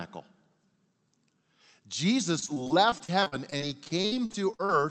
Jesus left heaven and he came to earth